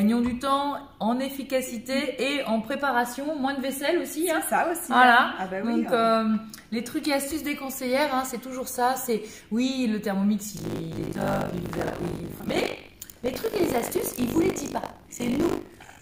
Gagnons du temps en efficacité et en préparation, moins de vaisselle aussi. Hein. ça aussi. Hein. Voilà. Ah bah Donc, hein. euh, les trucs et astuces des conseillères, hein, c'est toujours ça. C'est oui, le Thermomix, il est, top, il vous mais les trucs et les astuces, il vous les dit pas. C'est nous.